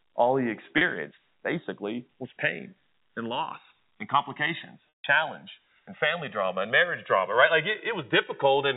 all he experienced basically was pain and loss and complications challenge and family drama and marriage drama, right? Like it, it was difficult and